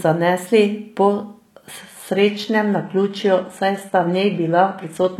prizanesli po srečnem naključju, saj sta v njej bila prisotna